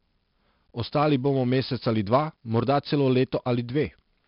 Ostali bomo mesec ali dva, morda celo leto ali dve.